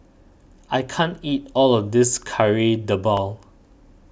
I can't eat all of this Kari Debal